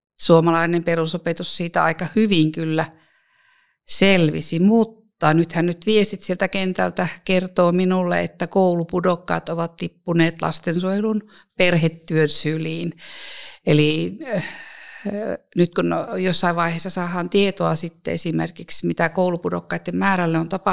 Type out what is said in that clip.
suomalainen perusopetus siitä aika hyvin kyllä selvisi, mutta nythän nyt viestit sieltä kentältä kertoo minulle, että koulupudokkaat ovat tippuneet lastensuojelun perhetyön syliin. Eli nyt kun no, jossain vaiheessa saadaan tietoa sitten esimerkiksi, mitä koulupudokkaiden määrälle on